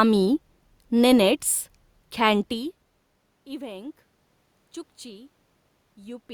Sami Nenets Khanty Evenk Chukchi